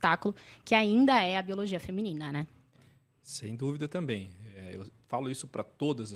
obstáculo que ainda é a biologia feminina, né? Sem dúvida também. É, eu falo isso para todas